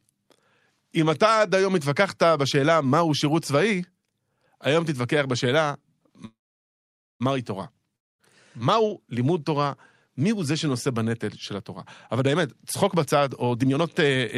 אם אתה עד היום התווכחת בשאלה מהו שירות צבאי, היום תתווכח בשאלה מהי תורה. מהו לימוד תורה, מי הוא זה שנושא בנטל של התורה. אבל באמת, צחוק בצד, או דמיונות אה,